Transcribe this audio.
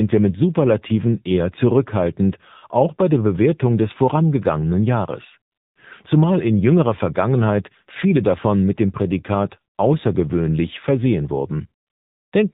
sind wir mit Superlativen eher zurückhaltend, auch bei der Bewertung des vorangegangenen Jahres. Zumal in jüngerer Vergangenheit viele davon mit dem Prädikat außergewöhnlich versehen wurden. Denken